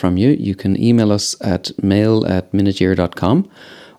from you. You can email us at mail at minuteyear.com